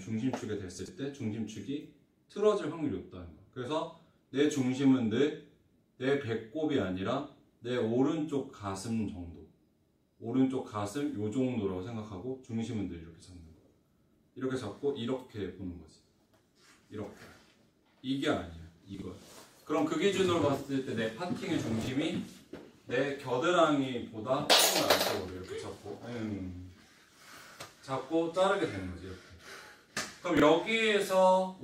중심축이 됐을 때 중심축이 틀어질 확률이 높다는 거야. 그래서 내 중심은 늘 내 배꼽이 아니라 내 오른쪽 가슴 정도. 오른쪽 가슴 요 정도라고 생각하고 중심은 늘 이렇게 잡는 거야. 이렇게 잡고 이렇게 보는 거지. 이렇게. 이게 아니야. 이거. 그럼 그 기준으로 봤을 때 내 파팅의 중심이 내 겨드랑이보다 조금 안쪽으로 이렇게 잡고 음. 잡고 자르게 되는 거지 이렇게. 그럼 여기에서